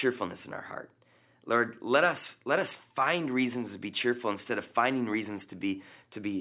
cheerfulness in our heart. Lord, let us let us find reasons to be cheerful instead of finding reasons to be to be